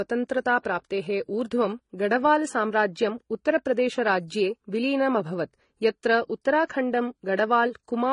स्वतन्त्रताप्राप्तेः ऊर्ध्वं गढ़वालसाम्राज्यम् उत्तरप्रदेशराज्ये विलीनम् अभवत्, यत्र उत्तराखण्डं गढ़वाल